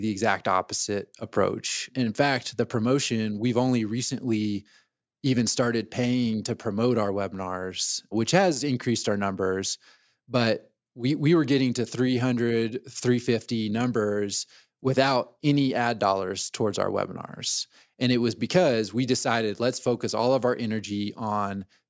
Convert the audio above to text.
the exact opposite approach. in fact, the promotion we've only recently even started paying to promote our webinars, which has increased our numbers, but we we were getting to 300 350 numbers without any ad dollars towards our webinars and it was because we decided let's focus all of our energy on